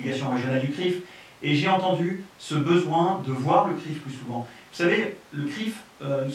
délégations régionales du CRIF et j'ai entendu ce besoin de voir le CRIF plus souvent. Vous savez, le CRIF, euh, nous